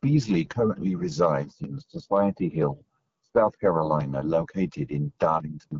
Beasley currently resides in Society Hill, South Carolina, located in Darlington